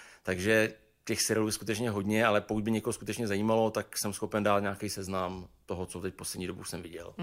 Takže těch seriálů je skutečně hodně, ale pokud by někoho skutečně zajímalo, tak jsem schopen dát nějaký seznam toho, co teď poslední dobu jsem viděl.